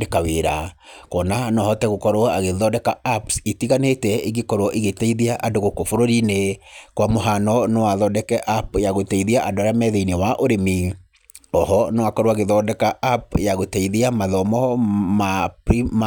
wĩra kuona no ahote gũkorwo agĩthondeka apps itiganĩte ingĩkorwo igĩteithia andũ gũkũ bũrũri-inĩ, kwa mũhano no athondeke apps ya gũteithia andũ arĩa me thĩinĩ wa ũrĩmi, o ho no akorwo agĩthondeka apps ya gũteithia mathomo